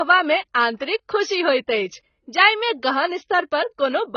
रहबामे आन्तरिक खुसी होइत अछि जाहिमे गहन स्तर पर कोनो